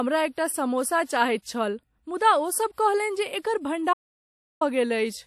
हमरा एकटा समोसा चाहैत छल मुदा ओसभ कहलनि जे एकर भण्डार भऽ गेल अछि।